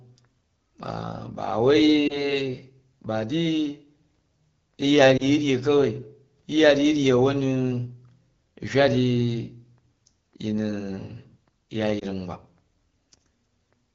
ba wai ba di yi ya ryi u̱ ryyi ka̱wai yi ya ryyi u̱ ryyi a̱won u̱ hywa di yi na ya yreng ba.